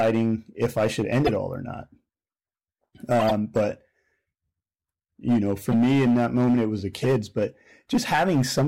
deciding if I should end it all or not. Um, but you know, for me in that moment, it was the kids, but just having something